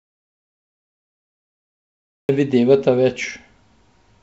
ne videvata več.